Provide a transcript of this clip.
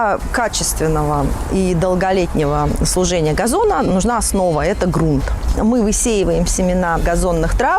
качественного и долголетнего служения газона нужна основа – это грунт. Мы высеиваем семена газонных трав